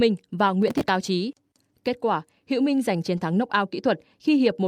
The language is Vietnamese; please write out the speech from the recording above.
Minh và Nguyễn Thiết Cao Chí. Kết quả, Hữu Minh giành chiến thắng knock out kỹ thuật khi hiệp 1